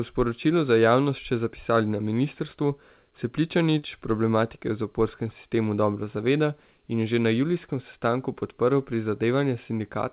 v sporočilu za javnost še zapisali na ministrstvu, se Pličanič problematike v zaporskem sistemu dobro zaveda in je že na julijskem sestanku podprl prizadevanja sindikatov